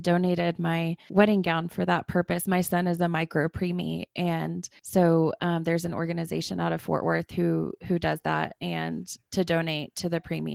donated my wedding gown for that purpose. My son is a micro preemie, and so um, there's an organization out of Fort Worth who who does that, and to donate to the preemies